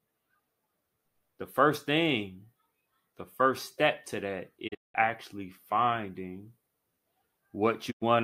the first thing, the first step to that is actually finding what want